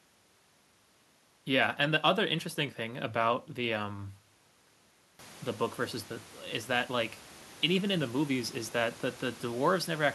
Yeah, and the other interesting thing about the um the book versus the is that like and even in the movies is that the the dwarves never